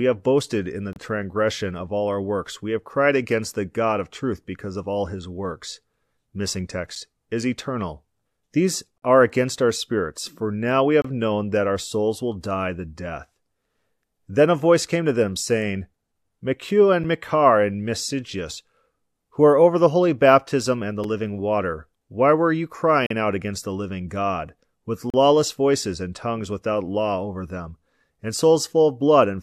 have boasted in the transgression of all our works. We have cried against the God of truth because of all his works. Missing text is eternal. These are against our spirits, for now we have known that our souls will die the death. Then a voice came to them, saying, Micu and Michar and Misigius, who are over the holy baptism and the living water, why were you crying out against the living God? with lawless voices and tongues without law over them, and souls full of blood and